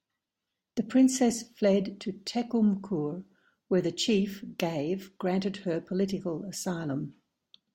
The princess fled to Tekkumkur where the chief gave granted her political asylum.